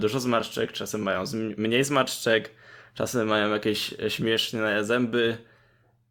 dużo zmarszczek, czasem mają mniej zmarszczek, czasem mają jakieś śmieszne zęby.